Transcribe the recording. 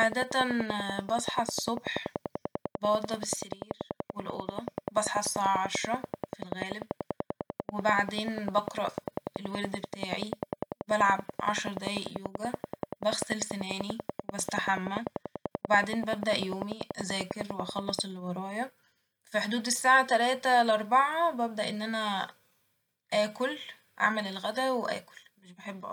عادة بصحى الصبح بوضب السرير والأوضة ، بصحى الساعة عشرة في الغالب ، وبعدين بقرأ الورد بتاعي ، بلعب عشر دقايق يوجا ، بغسل سناني ، وبستحمى وبعدين ببدأ يومي أزاكر وأخلص اللي ورايا في حدود الساعة تلاتة لأربعة ببدأ إن أنا آكل ، أعمل الغدا وآكل ، مش بحب